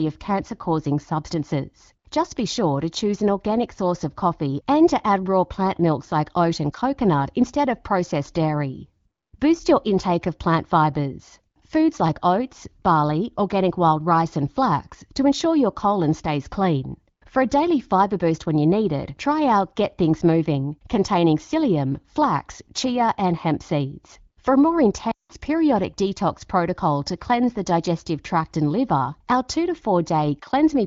of cancer causing substances. Just be sure to choose an organic source of coffee and to add raw plant milks like oat and coconut instead of processed dairy. Boost your intake of plant fibres foods like oats, barley, organic wild rice, and flax to ensure your colon stays clean. For a daily fibre boost when you need it, try out Get Things Moving, containing psyllium, flax, chia, and hemp seeds. For a more intense periodic detox protocol to cleanse the digestive tract and liver, our 2 to 4 day Cleanse Me